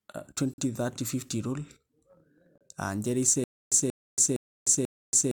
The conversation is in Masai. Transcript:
twenty:thirty:fifty rule aa nchere isave